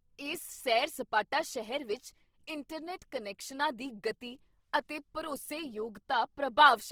ਇਸ ਸੈਰ ਸਪਾਟਾ ਸ਼ਹਿਰ ਵਿੱਚ ਇੰਟਰਨੈੱਟ ਕਨੈਕਸ਼ਨਾਂ ਦੀ ਗਤੀ ਅਤੇ ਭਰੋਸੇਯੋਗਤਾ ਪ੍ਰਭਾਵਸ਼ਾਲੀ